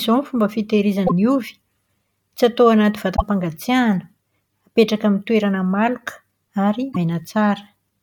izao ny fomba fitahirizana ny ovy. Tsy atao anaty vata fampangatsiahana. Apetraka amin'ny toerana maloka ary maina tsara.